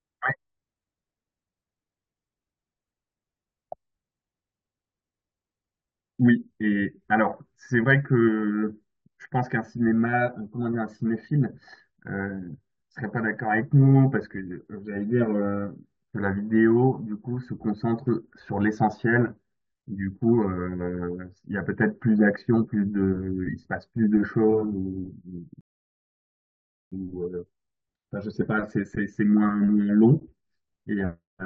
Ouais. Oui. Et alors, c'est vrai que je pense qu'un cinéma, euh, comment dire, un cinéphile, euh, serait pas d'accord avec nous parce que euh, j'allais dire euh, que la vidéo, du coup, se concentre sur l'essentiel Du coup, euh, il y a peut-être plus d'action, plus de, il se passe plus de choses, ou, ou- euh, enfin, je sais pas, c'est c'est- c'est moins, moins long. Et,